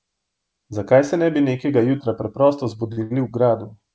Zakaj se ne bi nekega jutra preprosto zbudili v gradu?